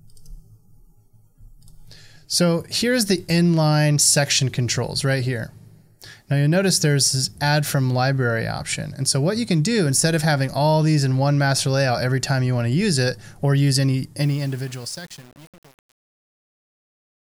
So here's the inline section controls right here. Now you'll notice there's this add from library option. And so what you can do instead of having all these in one master layout every time you want to use it or use any, any individual section, you can go to add from library